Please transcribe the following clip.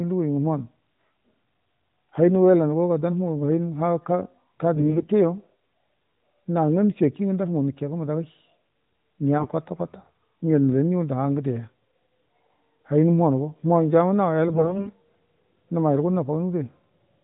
muhuwan hain welangoga kadnigəteyo nalngə nəjakiyui ngə ngəya kota kota niyal nəlanni ngu ndə ha ngədeya hain muhu wango muhu wanja ma nau ayal boran nəmai rəgo nafagan gədoya